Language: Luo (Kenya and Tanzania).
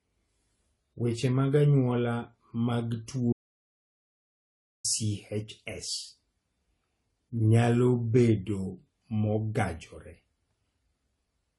Weche mag anyuola mag tuo CCHS nyalo bedo mogajore.